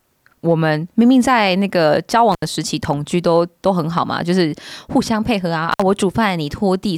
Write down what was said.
我们明明在那个交往时期同居都都很好嘛，就是互相配合啊啊，我煮饭你拖地